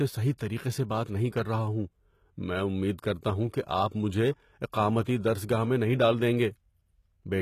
صحیح طریقے سے بات نہیں کر رہا ہوں، میں امید کرتا ہوں کہ آپ مجھے اقامتی درس گاہ میں نہیں ڈال دیں گے؟